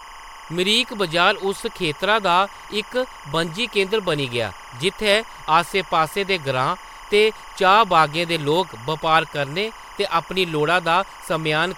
मिरिक बजार उस खेतरा दा इक बनजी केंदर बनी गेआ जित्थैं आसे-पासे दे ग्राएं ते चाह्‌‌ बागें दे लोक बपार करने ते अपनी लोड़ा दा सम्यान